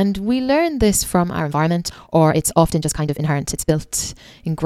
And we learn this from our environment, or it's often just kind of inherent, it's built,